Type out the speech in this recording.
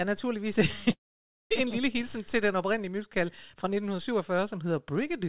er naturligvis en lille hilsen til den oprindelige musical fra 1947, som hedder Brigadoon.